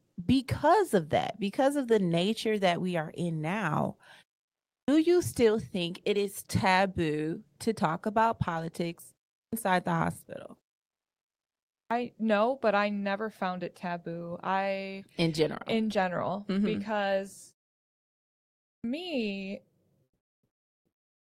because of that, because of the nature that we are in now, do you still think it is taboo to talk about politics inside the hospital? I know, but I never found it taboo. I in general, in general, mm-hmm. because me,